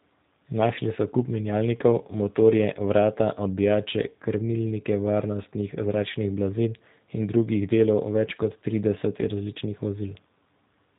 Našli so kup menjalnikov, motorje, vrata, odbijače, krmilnike varnostnih zračnih blazin in drugih delov več kot tridesetih različnih vozil.